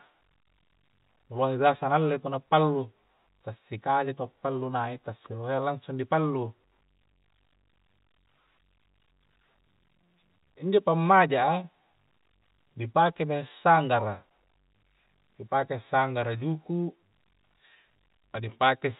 nu lohe biasa na allei punna pallu' tassikali to pallu nai' tassiloeang langsung di pallu injo pammaja'a dipakai biasa sanggara di pakai sanggara juku' na dipakai'i